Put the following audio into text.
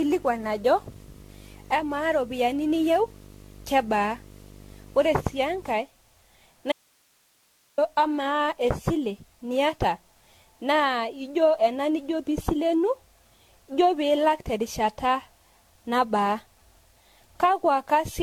Kaikilikuan ajo amaa ropiyiani niyieu kebaa. Ore sii enkae amaa esile niayata naa ijo , ena nijo pee isilenu ijo pee ilak terishata nabaa. Kakwa kasin